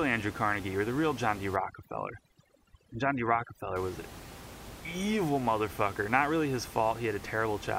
Andrew Carnegie or the real John D. Rockefeller. And John D. Rockefeller was an evil motherfucker. Not really his fault. He had a terrible